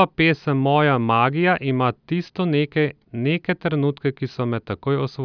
pesem Moja magija ima tisto nekaj, neke trenutke, ki so me takoj